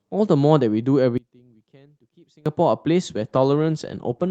all the more that we do everything we can to keep Singapore a place where tolerance and open